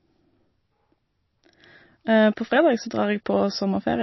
På fredag så drar jeg på sommerferie.